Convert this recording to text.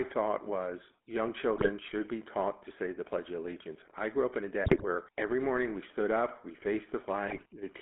thought was young children should be taught to say the Pledge of Allegiance. I grew up in a day where every morning we stood up, we faced the flag, the